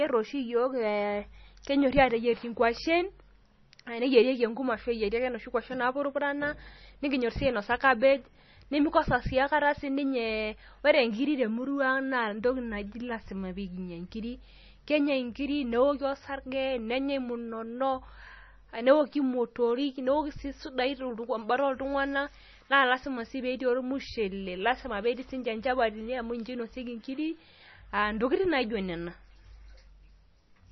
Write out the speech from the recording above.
oshi ee kenyorri aateyier inkwashen, neyierieki enkum. ashu eyieri ake nkwashen naapurupurana. nikinyor sii ainosa kabej, nemekosa siii aikata sii ninye, ore nkiri te murua ang naa entoki naji lasima. lasima pee enyae nkiri, neoki osarge, nenyae munono, neoki motorik, amu kisidain tebata ooltunganak, naa lasima sii pee etii ormushele, lasima pee etii sii ninche nchapatini amu ninche inosieki nkiri, ntokitin naijo nena.